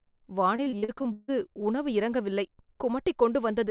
வானில் இருக்கும்போது உணவு இறங்கவில்லை. கொமட்டிக்கொண்டு வந்தது